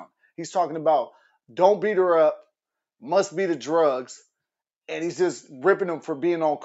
He's talking about don't beat her up. Must be the drugs and he's just ripping him for being on